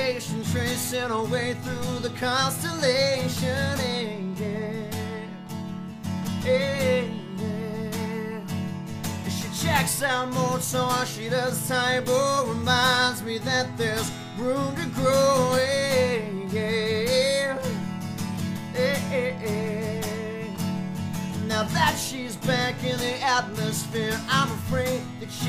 tracing her way through the constellation. Hey, yeah. Hey, yeah. She checks out Mozart she does Tae Bo. Reminds me that there's room to grow. Hey, Now that she's back in the atmosphere, I'm afraid that she